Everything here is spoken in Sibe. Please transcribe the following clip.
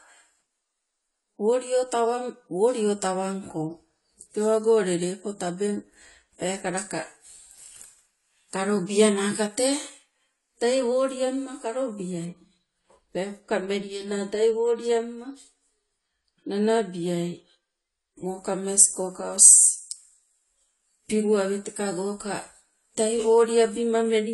wolio tawangko tewago ule lepo tabeng, peekelaka kalobianaka tee tei woliama kalobiai, peepoka meliana tei woliama nanabiai. Mokameskoka osi pilu awetekagoka tei woliabima